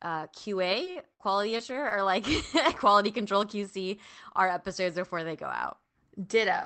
uh, QA, quality assure, or like quality control QC our episodes before they go out. Ditto.